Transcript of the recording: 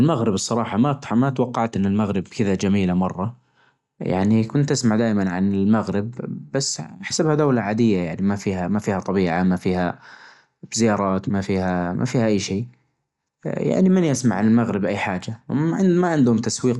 المكرونة والدچاچ، أحب المكرونة أحب الدچاچ، يعني لو كنت مضطر إنى آكل نوعين بس من الطعام باجى حياتى كلها أختار المكرونة وال-والدچاچ، ما راح أختار أى نوع تانى من أى أكلة، لأنه كمان وچبة متكاملة فيها نشويات فيها دهون فيها بروتين فيها كربوهيدرات فيها سكريات لأن النشويات تتحول